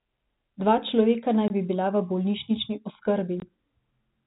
Dva človeka naj bi bila v bolnišnični oskrbi.